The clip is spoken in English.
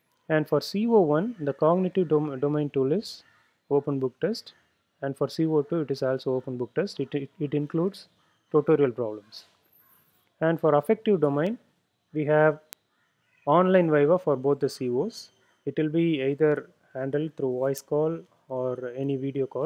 and for CO1 the cognitive dom domain tool is open book test and for CO2 it is also open book test it, it, it includes tutorial problems and for affective domain we have online Viva for both the COs it will be either handled through voice call or any video